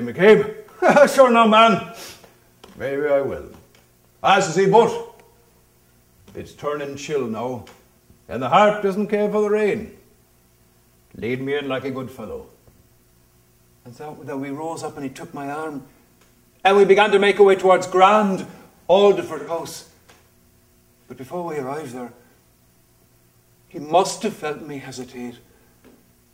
MacCabe. sure now, man. Maybe I will. As I see, but it's turning chill now, and the heart doesn't care for the rain. Lead me in like a good fellow. And so that we rose up and he took my arm, and we began to make our way towards grand Alderford House. But before we arrived there, he must have felt me hesitate.